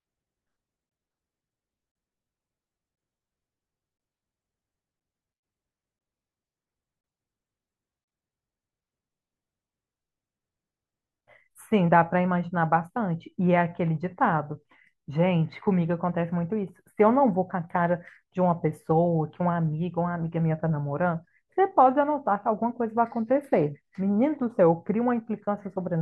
Sim, dá para imaginar bastante. E é aquele ditado. Gente, comigo acontece muito isso. Se eu não vou com a cara de uma pessoa, que uma amiga, uma amiga minha tá namorando, você pode anotar que alguma coisa vai acontecer. Menino do céu, eu crio uma implicância